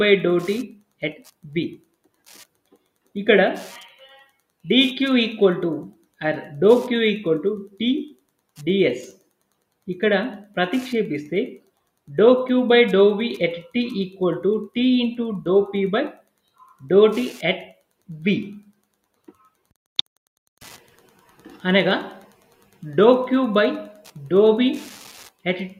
by do T at వి ఇక్కడ dQ equal to or do q equal to t ds ఇక్కడ ప్రతిక్షేపిస్తే do queue by do we at T equal to tea into do P by do T at వి అనగా do queue by do we at